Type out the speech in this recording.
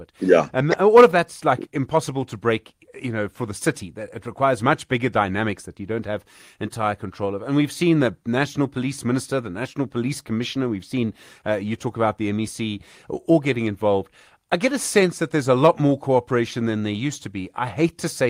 it. Yeah. And uh, all of that's like impossible to break you know, for the city. That it requires much bigger dynamics that you don't have entire control of. And we've seen the national police minister, the national police commissioner. We've seen uh, you talk about the MEC all getting involved. I get a sense that there's a lot more cooperation than there used to be. I hate to say